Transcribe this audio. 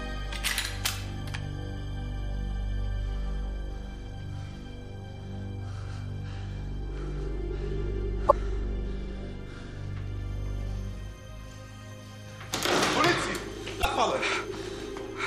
Laat vallen.